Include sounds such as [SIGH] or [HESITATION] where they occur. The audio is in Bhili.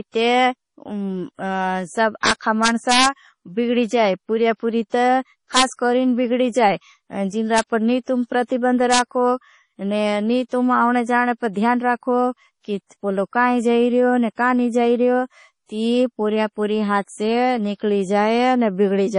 ते [HESITATION] सब आखा मानसा बिगड़ी जाए पूरी पूरी। ते खास करें बिगड़ी जाए जिन्रा पर नी तुम प्रतिबंद राखो नी तुम। आउने जाने पर ध्यान राखो कि पोलो काई जाए रियो ने काई ने। जाए रियो ती पूरी पूरी हाथ से निकली जाए ने बिगड़ी